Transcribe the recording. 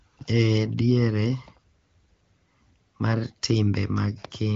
E diere mar timbe mag keny